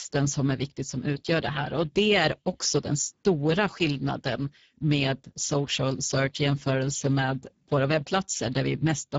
som är viktigt som utgör det här. Och det är också den stora skillnaden med social search jämförelse med våra webbplatser där vi mest av